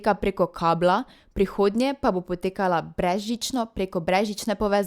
preko kabla, v prihodnje pa bo potekala brezžično, preko brezžične